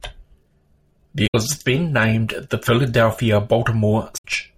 The was then named the Philadelphia-Baltimore Exchange.